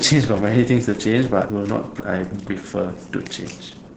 to change got many things to change but I do not prefer to change